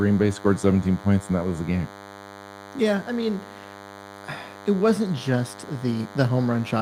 Green Bay scored 17 points, and that was the game. Yeah, I mean, it wasn't just the the home run shots.